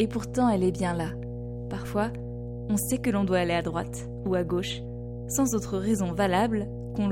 et pourtant elle est bien là. Parfois, on sait que l'on doit aller à droite ou à gauche, sans autre raison valable qu'on